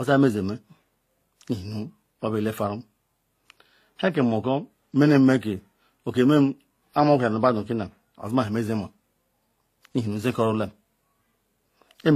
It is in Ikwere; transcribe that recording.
oza nhe mezi eme ihe nu obu ele tarum nhekamako menemeko yeme kpa me huraru nu madu owen nha mezima, ihenu ezikorulam ke